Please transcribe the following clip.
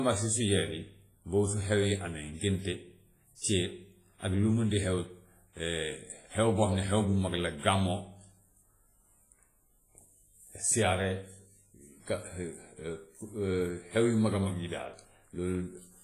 mag si sujeet yi boobu su xew yi amee, ngénte, céet ak lu mun di xew xew boo xam ne xew bu mag la gàmmo; siyaare, ga- xew yu mag a mag yi daal